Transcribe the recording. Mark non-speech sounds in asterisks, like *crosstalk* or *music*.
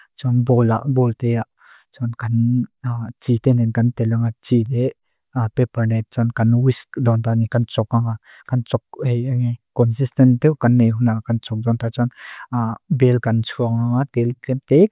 bol teya. *hesitation* Kan chiite nan kan te langa chiite, peperne can whisk langa ni kan chok anga, kan chok ek *hesitation* konsistente, kan nehuna kan chok, bel kan chok anga, til klep te